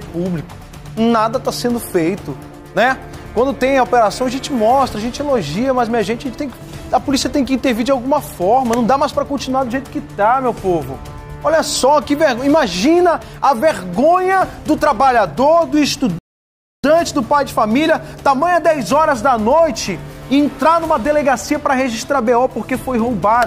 público nada está sendo feito, né? Quando tem a operação, a gente mostra, a gente elogia, mas minha gente, a, gente tem, a polícia tem que intervir de alguma forma, não dá mais para continuar do jeito que tá, meu povo. Olha só que vergonha. Imagina a vergonha do trabalhador, do estudante, do pai de família, tamanha 10 horas da noite, entrar numa delegacia para registrar BO porque foi roubado.